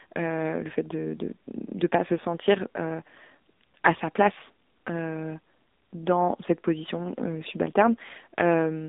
euh, le fait de ne pas se sentir euh, à sa place euh, dans cette position subalterne,